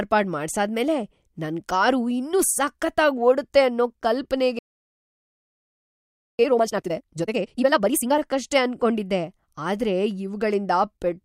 ಮಾರ್ಪಾಡ್‌ ಮಾಡ್ಸಾದ್ಮೇಲೆ ನನ್ ಕಾರು ಇನ್ನೂ ಸಖತ್ತಾಗ್‌ ಓಡತ್ತೆ ಅನ್ನೋ ‌ಕಲ್ಪನೆಗೇ ರೋಮಾಂಚ್ನ ಆಗ್ತಿದೆ. ಜೊತೆಗೆ, ಇವೆಲ್ಲ ಬರೀ ಸಿಂಗಾರಕ್ಕಷ್ಟೇ ಅನ್ಕೊಂಡಿದ್ದೆ ಆದ್ರೆ ಇವ್ಗಳಿಂದ